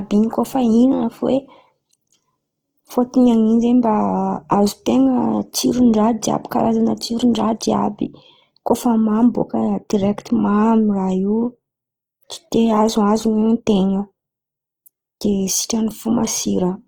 àby iren̈y koa fa hinan̈a fo ai. Fôtony amin’in̈y zen̈y mba azon-ten̈a tsiron-draha jiàby karazan̈a tsiron-draha jiàby. Koa fa mamy bôka direkty mamy raha io tsy de azokazo ny ain̈in-ten̈a, sitrany fô masira.